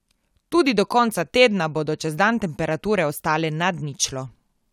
Tudi do konca tedna bodo čez dan temperature ostale nad ničlo.